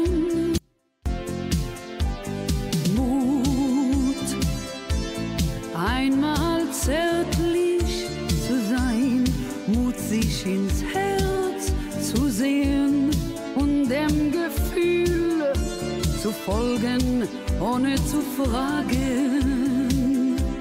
zu folgen, ohne zu fragen.